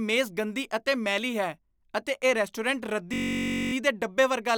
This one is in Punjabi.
ਮੇਜ਼ ਗੰਦੀ ਅਤੇ ਮੈਲੀ ਹੈ ਅਤੇ ਇਹ ਰੈਸਟੋਰੈਂਟ ਰੱਦੀ ਦੇ ਡੱਬੇ ਵਰਗਾ